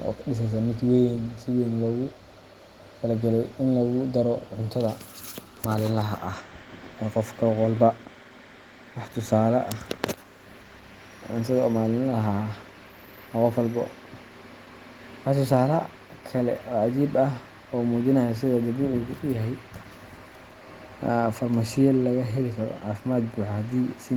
oo ka dhigaysa mid si weyn loogu taliyay in lagu daro cuntada maalinlaha ah ee qof walba. Waa tusaale kale oo cajiib ah oo muujinaya sida dabiicigu u yahay farmashiye laga heli karo caafimaad buuxa haddii si